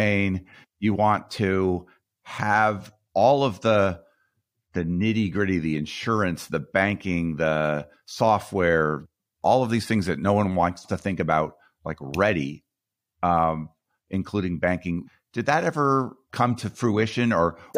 you want to have all of the the nitty gritty, the insurance, the banking, the software, all of these things that no one wants to think about, like ready, um, including banking. Did that ever come to fruition or?